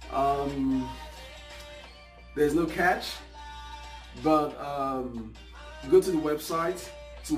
Um, there's no catch. But um, go to the website to